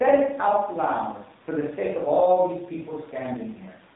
it out loud for the sake of all these people standing here,